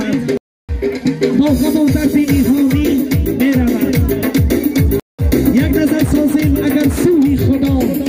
بریم اگر سوی خدا